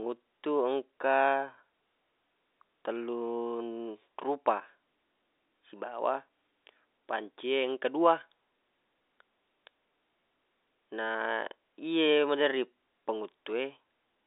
panguttu engka tellunrupa sibawa panci e engka dua na iyye maderri panguttu e